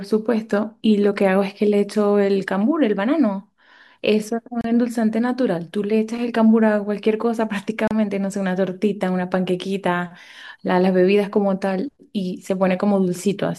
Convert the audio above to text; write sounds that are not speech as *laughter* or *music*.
supuesto, y lo que hago es que le echo el cambur, el banano. Eso es un endulzante natural. Tú le echas el cambur a cualquier cosa *laughs* prácticamente, no sé, una tortita, una panquequita, la- las bebidas como tal, y se pone como dulcito. Así